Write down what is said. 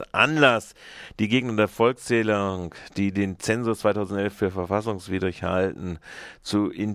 Anlass, die Gegner der Volkszählung, die den Zensus 2011 für verfassungswidrig halten, zu